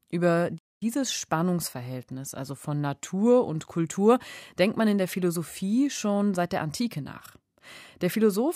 Über dieses Spannungsverhältnis, also von Natur und Kultur, denkt man in der Philosophie schon seit der Antike nach. Der Philosoph